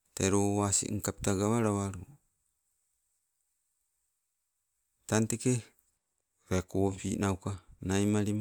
te lowa asin kapta gawala walu. Tang teke tee kopi nauka naimalima,